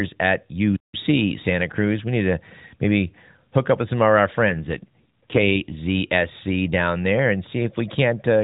at UC Santa Cruz. We need to maybe hook up with some of our friends at KZSC down there and see if we can't uh,